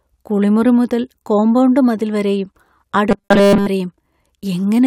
കുളിമുറി മുതൽ കോമ്പൗണ്ട് മതിൽ വരെയും അടുക്കളയും വരെയും, എങ്ങനെ